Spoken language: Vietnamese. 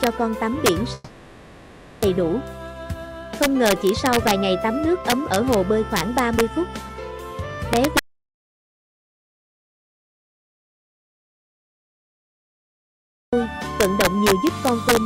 cho con tắm biển sau đầy đủ. Không ngờ chỉ sau vài ngày tắm nước ấm ở hồ bơi khoảng 30 phút, bé vui, vận động nhiều giúp con quên